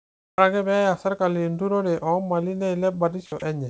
ore ake peeya serkali inturore oomali neilep batisho e nye